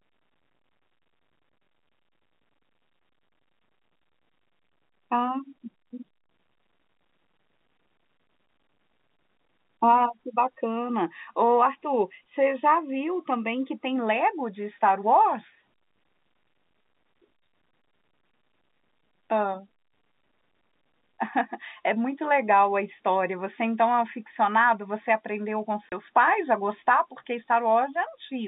Ah, ah, que bacana. Ô, Arthur, você já viu também que tem Lego de Star Wars? Ah, é muito legal a história. Você então é um aficionado, você aprendeu com seus pais a gostar, porque Star Wars é antigo,